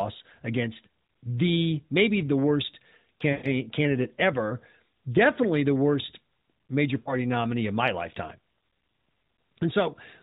loss against the maybe the worst campaign candidate ever, definitely the worst major party nominee of my lifetime. And so